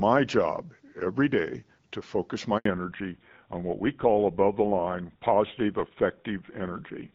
my job every day to focus my energy on what we call above the line positive, effective energy.